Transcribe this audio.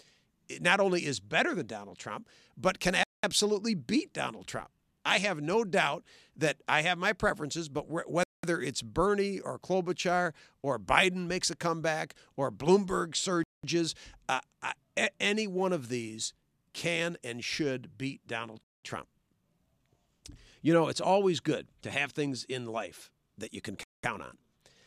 not only is better than Donald Trump, but can absolutely beat Donald Trump. I have no doubt that I have my preferences, but whether it's Bernie or Klobuchar or Biden makes a comeback or Bloomberg surges, uh, I, a- any one of these can and should beat Donald Trump. You know, it's always good to have things in life that you can count on,